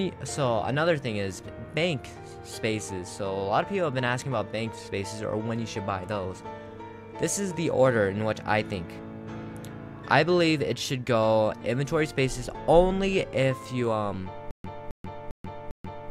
you, so another thing is bank spaces. So a lot of people have been asking about bank spaces or when you should buy those. This is the order in which I think. I believe it should go inventory spaces only if you um